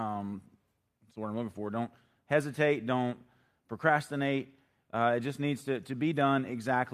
Um, that's what I'm looking for. Don't hesitate. Don't procrastinate. Uh, it just needs to, to be done exactly